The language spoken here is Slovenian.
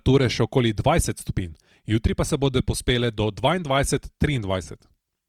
še okoli dvajset stopinj, jutri pa se bodo povzpele do dvaindvajset, triindvajset.